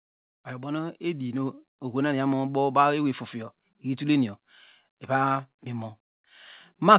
oyo bono edinu egbonanu eyaw bo baw ewey fufuyo iyi tulenoyo ivam mimon